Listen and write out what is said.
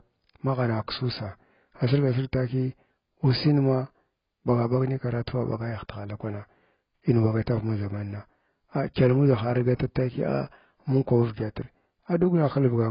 maghna ksu ussa asirga sirg takiya ussina ma ɓaga ɓagnin karatuwa ɓagayha tihala kwana in wa gatar ma ʒamanin a kyəlmudagha arga argata takiya mung kwaɓa avdyətr aɗugna klbuga